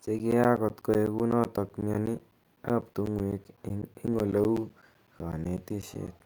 Chekiak kotkoek kunotok mioni ap tungwek ing oleu kanetishet.